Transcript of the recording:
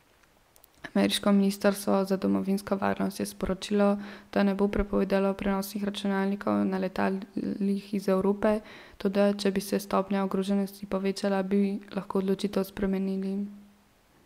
Ameriško ministrstvo za domovinsko varnost je sporočilo, da ne bo prepovedalo prenosnih računalnikov na letalih iz Evrope, toda, če bi se stopnja ogroženosti povečala, bi lahko odločitev spremenili.